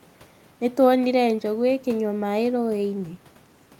Nĩtuonire njogu ikĩnyua maĩ ruĩ-inĩ